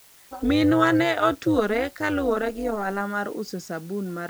minwa ne otuore kaluwore gi ohala mar uso sabun mar